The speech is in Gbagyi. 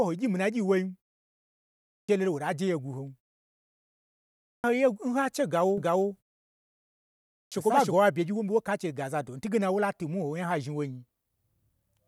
ho gyi mii na gyi n woin, chei lolo wota je yegwu hon. hoye gwun ha che ga wo, n shekwo ɓa gawo abye gyi, woɓe wo ga che ga zado, n twuge na wo la twumwui n ho, o nyan ha zhni wo nyi,